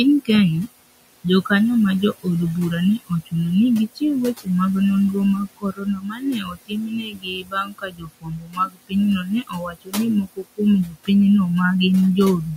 piny kenya, jokanyo ma jo od bura ne ochuno ni gichiw weche mag nonro mag corona ma ne otim negi bang' ka jo fwambo mag pinyno ne owacho ni moko kuom jopiny no ma gin jo od